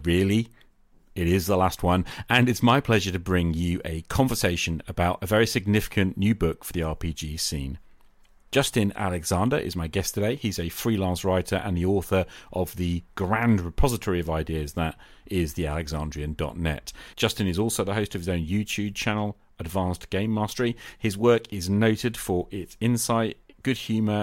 really. It is the last one, and it's my pleasure to bring you a conversation about a very significant new book for the RPG scene. Justin Alexander is my guest today. He's a freelance writer and the author of the grand repository of ideas that is the Alexandrian.net. Justin is also the host of his own YouTube channel, Advanced Game Mastery. His work is noted for its insight, good humour,